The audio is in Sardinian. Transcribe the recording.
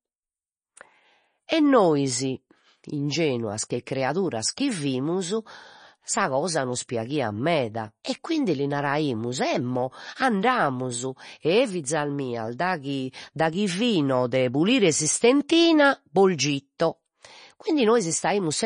e nois, ingenuas che cridauras chi fimus sa cosa nos piaghiat meda e quindi li naraimus emmo andamus, e fizas mias daghi daghi fino de pulire s'istentina bos giutto, quindi nois istaimus